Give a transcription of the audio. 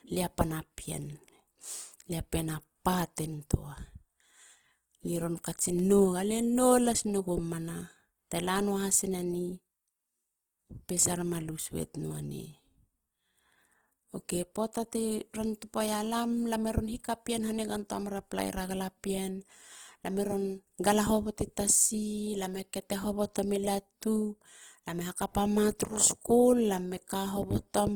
Lia pana pien. lia pien a patintua. liron katsin nou ga nou las nagu mana. Telanua hasineni. pesar ma lus weit nuane. Ok. puata tiron topo yalam. lami ron hikapien hanigantua mera palayira galapien. lame ron gala hovoti tasi. lame kete hovotomi latu. lame hakapama turu skul. lame ka hovotom.